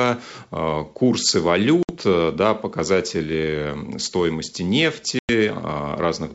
э, курсы валют, э, да, показатели стоимости нефти, разных